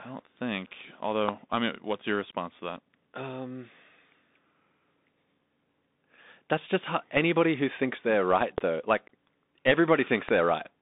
I don't think. Although, I mean, what's your response to that? Um, that's just how anybody who thinks they're right, though. Like, everybody thinks they're right.